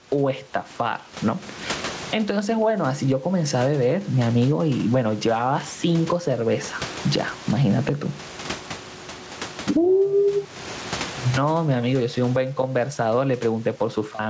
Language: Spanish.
o estafar, ¿no? Entonces, bueno, así yo comencé a beber, mi amigo, y bueno, llevaba cinco cervezas, ya, imagínate tú. Uh. No, mi amigo, yo soy un buen conversador, le pregunté por su